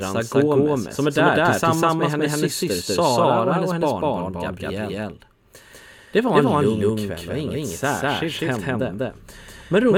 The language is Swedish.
Esperanza Gomez som är där tillsammans med hennes syster Sara och hennes barnbarn Gabriel. Det var en lugn kväll och inget särskilt hände. Men